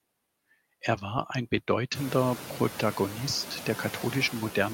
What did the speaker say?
Er war ein bedeutender Protagonist der Katholischen Moderne